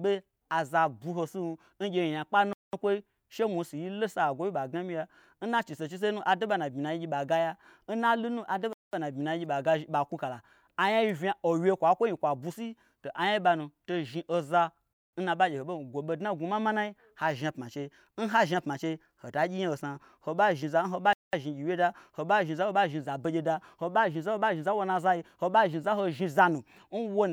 ɓe aza bwuho sim n gye nyakpa nukwoi she mwusuyi losa agwowyia gnamyi ya. n na chiso chisonu ado n ɓana bmyinai gyi ɓai gaya n na lunu ado n ɓa n na bmyi nai gyi ɓa gazhi ɓakwu kala anyai vnya owye kwa kwoin nyi kwa bwusi to anyai n ɓanu to tozhni oza n na aɓagye hoi ɓe gwo ɓodna n gnwuma manai ha zhni apma n chei n ha zhni apma n chei hota gyi nya ho snam. Ho ɓa zhni za n hoɓa zhni gyiwye da. ho ɓa zhni za n hoɓa zhni za begye da. ho ɓa zhni za n hoɓa zhni za n wo na azai. Ho ɓa zhni za n ho zhni zanu n wona